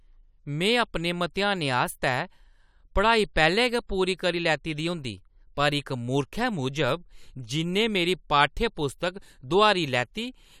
में अपने मतेहानें आस्तै पढ़ाई पैह्‌लें गै पूरी करी लैती दी होंदी, पर इक मूर्खै मूजब, जि'न्नै मेरी पाठ्य-पुस्तक दोहारी लैती